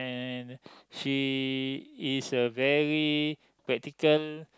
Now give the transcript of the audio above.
and she is a very practical